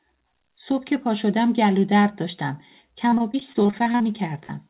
صبح که پاشدم گلو درد داشتم و کمابیش سرفه هم میکردم